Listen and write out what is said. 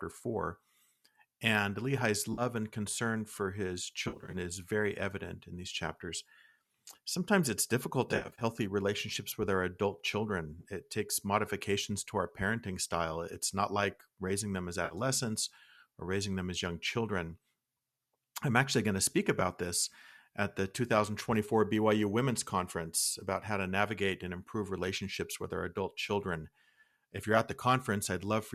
4. And Lehi's love and concern for his children is very evident in these chapters. Sometimes it's difficult to have healthy relationships with our adult children. It takes modifications to our parenting style. It's not like raising them as adolescents or raising them as young children. I'm actually going to speak about this at the 2024 BYU Women's Conference about how to navigate and improve relationships with our adult children. If you're at the conference, I'd love for